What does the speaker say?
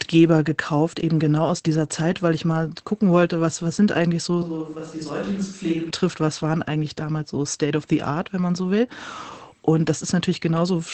gekauft, eben genau aus dieser Zeit, weil ich mal gucken wollte, was, was sind eigentlich so, so, was die Säuglingspflege betrifft, was waren eigentlich damals so State of the Art, wenn man so will. Und das ist natürlich genauso